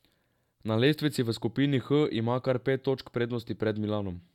Na lestvici v skupini H ima kar pet točk prednosti pred Milanom.